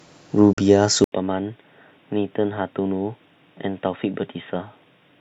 Rubiah Suparman Nathan Hartono and Taufik Batisah